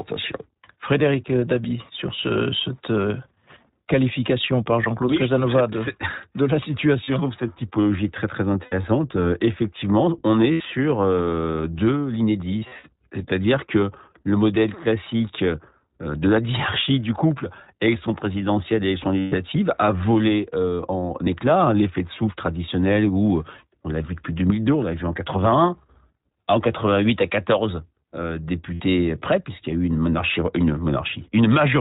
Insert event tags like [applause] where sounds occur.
concertation. Frédéric Dabi sur cette euh, qualification par Jean-Claude Casanova [laughs] de, la situation. Je trouve cette typologie très très intéressante. Euh, effectivement, on est sur euh, deux de l'inédit, c'est-à-dire que le modèle classique de la diarchie [laughs] du couple, élection présidentielle et élection législative, a volé en éclat hein, l'effet de souffle traditionnel où on l'a vu depuis 2002, on l'a vu en 81, en 88 à 14 euh, députés près, puisqu'il y a eu une monarchie, une monarchie, une